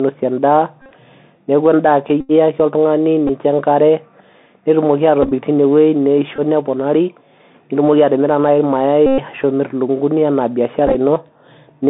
inosie edaa. neku edaa akeyie iyaki oltungani niyaki enkare. nitumoki atobik teinewueji neisho neponari. nitumoki atimira naaji iramayai aashu imir iluknkuni ena biashara ino.